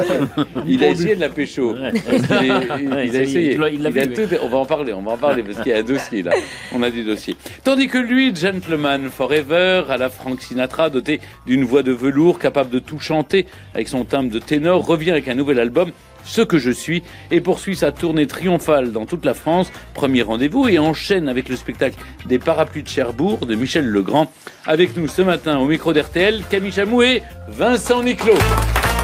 Il a essayé de la pécho. Il a essayé. On va en parler, on va en parler parce qu'il y a un dossier là. On a du dossier. Tandis que lui, gentleman forever, à la Frank Sinatra, doté d'une voix de velours capable de tout chanter avec son timbre de ténor, revient avec un nouvel album. Ce que je suis, et poursuit sa tournée triomphale dans toute la France, premier rendez-vous, et enchaîne avec le spectacle des parapluies de Cherbourg de Michel Legrand. Avec nous ce matin au micro d'RTL, Camille Chamou et Vincent Niclot.